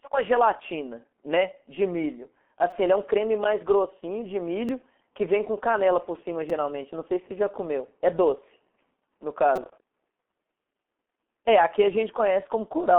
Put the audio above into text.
uma gelatina, né? De milho. Assim, ele é um creme mais grossinho de milho que vem com canela por cima, geralmente. Não sei se você já comeu. É doce, no caso. É, aqui a gente conhece como curau,